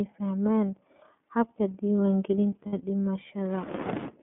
fahmaan hababka diiwaangelinta dhimashada.